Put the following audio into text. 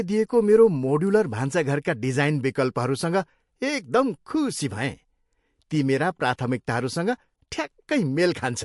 दिएको मेरो मोड्युलर भान्साघरका डिजाइन विकल्पहरूसँग एकदम खुसी भएँ। ती मेरा प्राथमिकताहरूसँग ठ्याक्कै मेल खान्छन्!